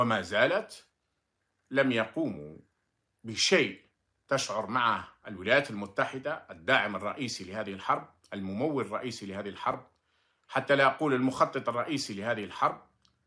وما زالت لم يقوموا بشيء تشعر معه الولايات المتحدة الداعم الرئيسي لهذه الحرب الممول الرئيسي لهذه الحرب حتى لا أقول المخطط الرئيسي لهذه الحرب